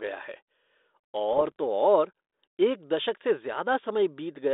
गया है। और तो और, एक दशक से ज़्यादा समय बीत गया,